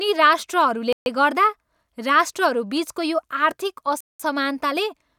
राष्ट्रहरूले गर्दा राष्ट्रहरू बिचको यो आर्थिक असमानताले